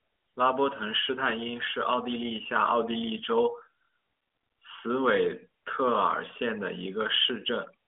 拉波滕施泰因是奥地利下奥地利州茨韦特尔县的一个市镇。